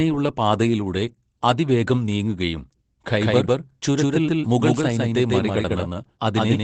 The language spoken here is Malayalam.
കുത്തനെയുള്ള പാതയിലൂടെ അതിവേഗം നീങ്ങുകയും ഖൈബർ ചുരത്തിൽ മുഗൾ സൈന്യത്തെ മറികടന്ന് അതിനെ